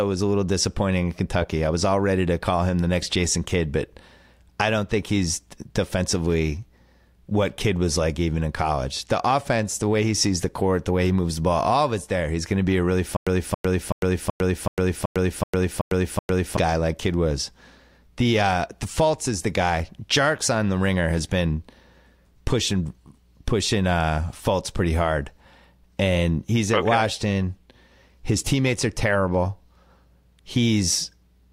was a little disappointing in Kentucky. I was all ready to call him the next Jason Kidd, but I don't think he's defensively what Kidd was like even in college. The offense, the way he sees the court, the way he moves the ball, all of it's there. He's going to be a really fun guy like Kidd was. The uh, the Fultz is the guy. Tjarks on the ringer has been pushing pushing uh, Fultz pretty hard, and he's at okay. Washington. His teammates are terrible. He's